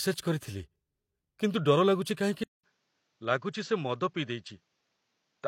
message କରିଥିଲି, କିନ୍ତୁ ଡର ଲାଗୁଛି କାହିଁକିନା ଲାଗୁଛି ସେ ମଦ ପିଇଦେଇଚି,